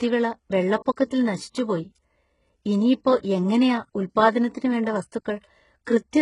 വിള വെള്ളപ്പൊക്കത്തിൽ നശിച്ചുപോയി; ഇനി ഇപ്പോ എങ്ങനെയാ ഉത്പാദനത്തിന് വേണ്ട വസ്തുക്കൾ